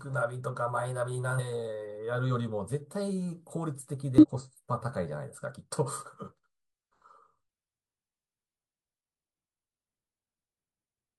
クナビとかマイナビに何ね、やるよりも絶対効率的コスパ高いじゃないですか、きっと。